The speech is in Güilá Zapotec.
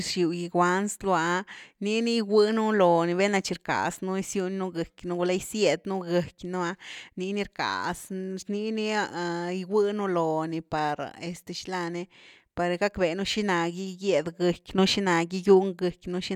rxiw giguan slua ah, nii ni gigui nu lo ni val’natchi rckasnu gysiunnu gëcky nú, gula gisied nú gaëcky nú, niii ni rckas, nii ni giguenu loni par este xila ni, par gack benu xina gy gyed gëckynu, xina gy giun gëcky nú,